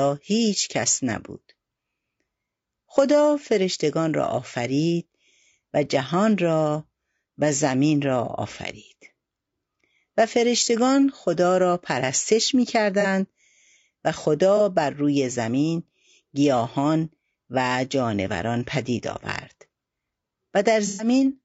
هیچ کس نبود خدا فرشتگان را آفرید و جهان را و زمین را آفرید و فرشتگان خدا را پرستش می کردند و خدا بر روی زمین گیاهان و جانوران پدید آورد و در زمین